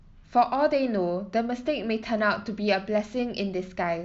for all they know the mistake may turn out to be a blessing in disguise